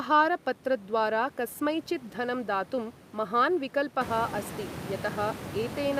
उपहारपत्रद्वारा कस्मैचित् धनं दातुं महान् विकल्पः अस्ति यतः एतेन